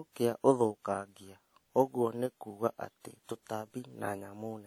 kĩa ũthũkangia, ũguo nĩkuga atĩ tũtambi na nyamũ